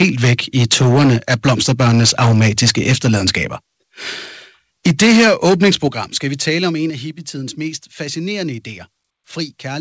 helt væk i togerne af blomsterbørnenes aromatiske efterladenskaber. I det her åbningsprogram skal vi tale om en af hippietidens mest fascinerende idéer, fri kærlighed.